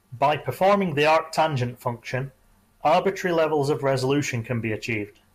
By performing the arctangent function, arbitrary levels of resolution can be achieved.